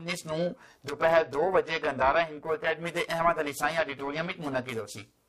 انیس نو دوپہر دو وجہ گندارہ ہنکو اکیڈمی دے احمد علی سائن آڈیٹوریم اٹ منعقد ہو سی